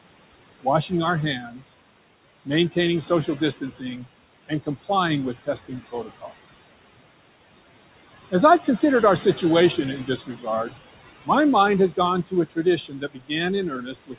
washing our hands, maintaining social distancing, and complying with testing protocols. As I've considered our situation in this regard, my mind has gone to a tradition that began in earnest with